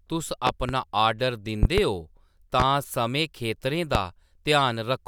तुस अपना ऑर्डर दिंदे ओ तां समें खेतरें दा ध्यान